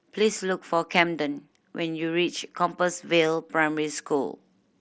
please look for Kamden when you reach Compassvale Primary School